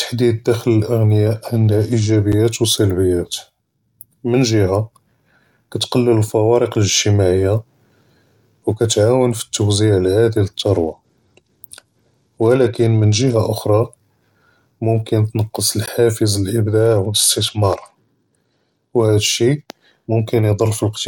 תַחְדִיד דַּخְל אֶלְאַגְנִיָּא עַנְדְהָא אִיגַ'אבִיָּאת וְסַלְבִּיָּאת מִן גִ'הַה כּתְקַלֵּל אֶלְפַוָארַק אֶלְאִגְתִצָאדִיָּה וְכּתְעַוֵּן פִּי אֶתְּווַזִיע אֶלְעָדַל לִתְּרוּבָה, וּלָקִין מִן גִ'הַה אַחֻרָה יְמוּכֶּן תְּנַקֵּס אֶלְחָافִז אֶלְדַּافְע וְאֶלְאִסְתִתְמָאר וְהָאדּ אֶלְשִּׁי יְמוּכֶּן יְדַר פִּי